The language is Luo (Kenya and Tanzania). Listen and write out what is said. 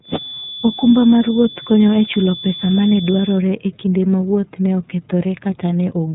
okumba mar wuoth konyo e chulo pesa ma ne dwarore e kinde ma wuoth ne okethore kata ne